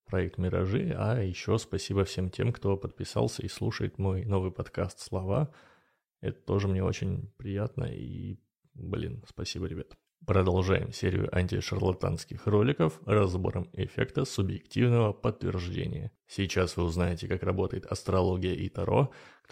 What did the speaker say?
проект «Миражи», а еще спасибо всем тем, кто подписался и слушает мой новый подкаст «Слова». Это тоже мне очень приятно и, блин, спасибо, ребят. Продолжаем серию антишарлатанских роликов разбором эффекта субъективного подтверждения. Сейчас вы узнаете, как работает астрология и таро, кто